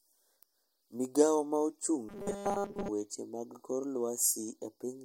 Migao ma ochung'ne rango weche mag kor lwasi e piny